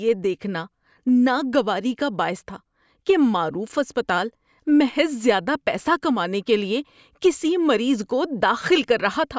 دیکھنا ناگواری کا باعث تھا کہ معروف اسپتال محض زیادہ پیسہ کمانے کے لیے کسی مریض کو داخل کر رہا تھا۔